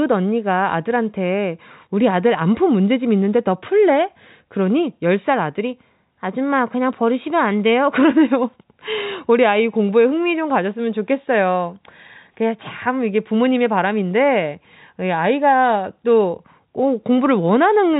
언니가 아들한테 우리 아들 안 푼 문제집 있는데 너 풀래? 그러니 10살 아들이 아줌마 그냥 버리시면 안 돼요? 그러네요. 우리 아이 공부에 흥미 좀 가졌으면 좋겠어요. 그참 냥 이게 부모님의 바람인데, 아이가 또, 오, 공부를 원하는